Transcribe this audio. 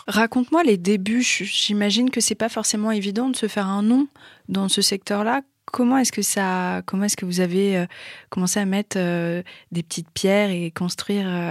Raconte-moi les débuts. J'imagine que c'est pas forcément évident de se faire un nom dans ce secteur-là comment est-ce que ça, comment est-ce que vous avez euh, commencé à mettre euh, des petites pierres et construire euh,